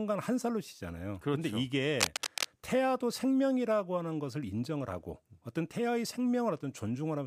순간 한 살로 치잖아요. 그런데 그렇죠. 이게 태아도 생명이라고 하는 것을 인정을 하고 어떤 태아의 생명을 어떤 존중을